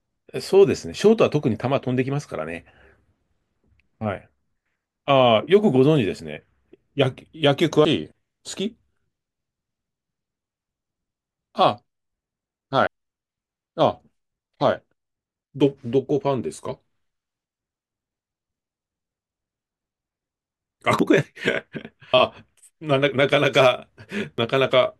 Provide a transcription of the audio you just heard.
そうですね。ショートは特に球飛んできますからね。はい。ああ、よくご存知ですね。野球、野球詳い好きあ、はあ、はい。ど、どこファンですかあ、高校野球 あ、な、ななかなか、なかなか、